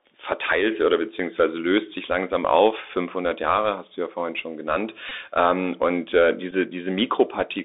verteilt oder beziehungsweise löst sich langsam auf. 500 Jahre hast du ja vorhin schon genannt. Ähm, und äh, diese, diese Mikropartikel,